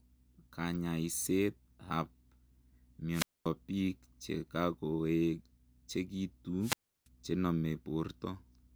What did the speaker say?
kanyaiseet ap miondoop piik chekakoechegituu chenome portoo?